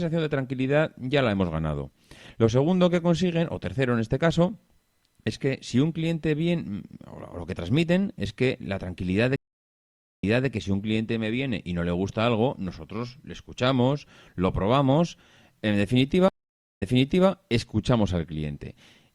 sensación de tranquilidad ya la hemos ganado. Lo segundo que consiguen, o tercero en este caso, es que si un cliente viene, o lo que transmiten, es que la tranquilidad de que si un cliente me viene y no le gusta algo, nosotros le escuchamos, lo probamos, en definitiva, escuchamos al cliente.